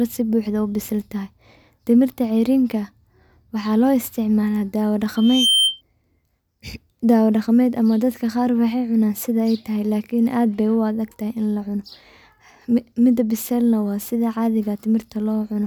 ah, taasoo